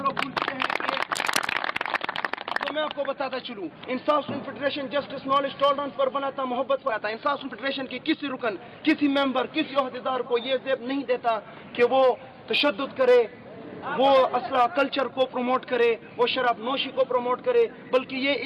لوگ میں آپ کو بتاتا چلوں انصاف سن فیڈریشن جسٹس نالج ٹالرنس پر بناتا محبت بناتا انصاف سن فیڈریشن کی کسی رکن کسی ممبر کسی عہدیدار کو یہ زیب نہیں دیتا کہ وہ تشدد کرے وہ اسلحہ کلچر کو پروموٹ کرے وہ شراب نوشی کو پروموٹ کرے بلکہ یہ